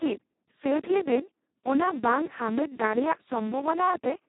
ᱞᱟᱹᱜᱤᱫ ᱥᱮᱴ ᱞᱤᱫᱟᱹᱧ ᱚᱱᱟ ᱵᱟᱝ ᱦᱟᱢᱮᱴ ᱫᱟᱲᱮᱭᱟᱜ ᱥᱚᱢᱵᱷᱚᱵᱚᱱᱟ ᱟᱛᱮ